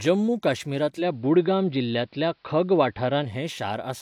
जम्मू काश्मीरांतल्या बुडगाम जिल्ल्यांतल्या खग वाठारांत हें शार आसा.